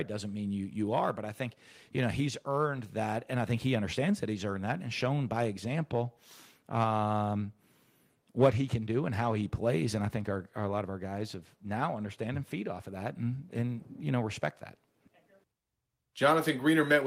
doesn't mean you you are. But I think you know he's earned that, and I think he understands that he's earned that, and shown by example um, what he can do and how he plays. And I think our, our, a lot of our guys have now understand and feed off of that, and and you know respect that. Jonathan Greenard met